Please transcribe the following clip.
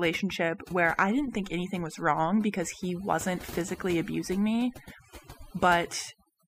relationship where I didn't think anything was wrong because he wasn't physically abusing me, but